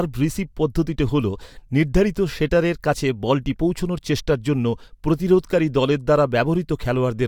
receive পদ্ধতিটি হল নির্ধারিত সেটারের কাছে বলটি পৌঁছনোর চেষ্টার জন্য প্রতিরোধকারী দলের দ্বারা ব্যবহৃত খেলোয়াড়দের